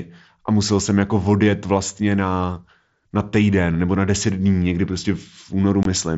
a musel jsem jako odjet vlastně na, na týden nebo na deset dní, někdy prostě v únoru myslím,